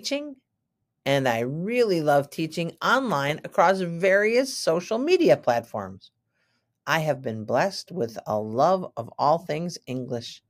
teaching, and I really love teaching online across various social media platforms. I have been blessed with a love of all things English